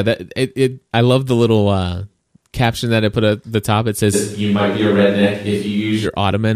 that it, it I love the little uh, caption that I put at the top. It says, "You might be a redneck if you use your ottoman